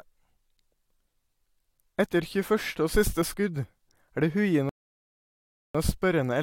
Etter 21. og siste skudd er de huiende og spørrende